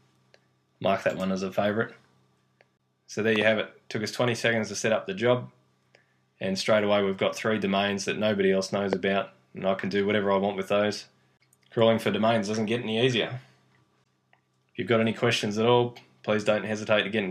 Mark that one as a favourite. So there you have it. Took us 20 seconds to set up the job, and straight away we've got three domains that nobody else knows about, and I can do whatever I want with those. Crawling for domains doesn't get any easier. If you've got any questions at all, please don't hesitate to get in